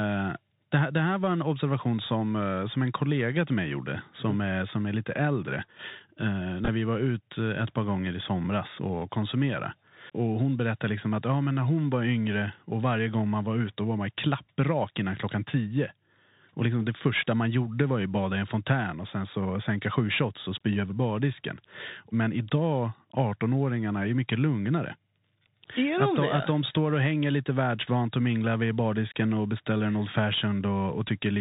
Eh, det här, det här var en observation som, eh, som en kollega till mig gjorde, som mm. är, som är lite äldre. Eh, när vi var ute ett par gånger i somras och konsumerade. Och hon berättade liksom att ja, men när hon var yngre och varje gång man var ute var man klapprak innan klockan tio. Och liksom det första man gjorde var ju bada i en fontän och sen så sänka sju shots och spy över bardisken. Men idag, 18-åringarna, är mycket lugnare. Är de att, de, det? att de står och hänger lite världsvant och minglar vid bardisken och beställer en old fashioned och, och tycker